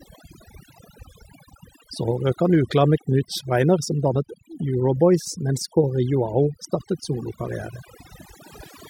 Så røk han uklar med Knut Schreiner, som dannet Euroboys, mens Kåre Joao startet solokarriere.